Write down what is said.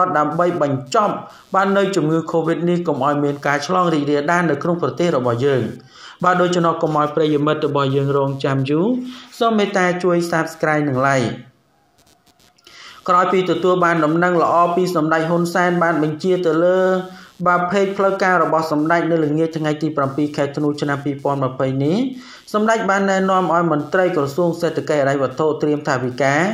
ដ្ឋដើម្បីបញ្ចប់បាននៅជំងឺ Covid នេះកុំឲ្យមានការឆ្លងរីករាលដាលនៅក្នុងប្រទេសរបស់យើង បាទដោយចំណុចកុំឲ្យប្រិយមិត្តរបស់យើងរងចាំយូរសូមមេត្តាជួយ Subscribe និង Like ក្រោយពីទទួលបានដំណឹងល្អពីសម្ដេចហ៊ុនសែនបានបញ្ជាទៅលើបាបពេកផ្លូវការរបស់សម្ដេចនៅល្ងាចថ្ងៃទី7ខែធ្នូឆ្នាំ2020នេះសម្ដេចបានណែនាំឲ្យមន្ត្រីក្រសួងសេដ្ឋកិច្ចរដ្ឋវត្ថុត្រៀមថវិកា